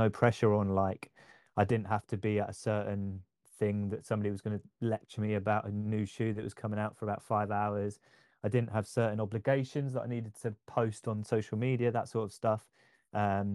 no pressure on like I didn't have to be at a certain thing that somebody was going to lecture me about a new shoe that was coming out for about five hours. I didn't have certain obligations that I needed to post on social media, that sort of stuff. Um,